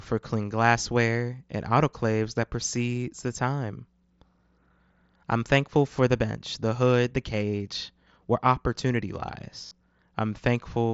for clean glassware and autoclaves that precedes the time. I'm thankful for the bench, the hood, the cage, where opportunity lies. I'm thankful